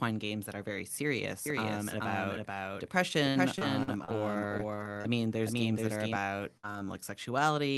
Twine games that are very serious um, and about depression um, or, I mean, there's games that are about um, like sexuality.